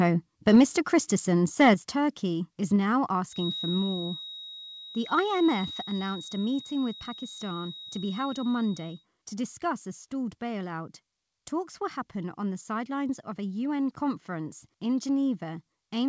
but Mr. Kristersson says Turkey is now asking for more. The IMF announced a meeting with Pakistan to be held on Monday to discuss a stalled bailout. Talks will happen on the sidelines of a UN conference in Geneva aimed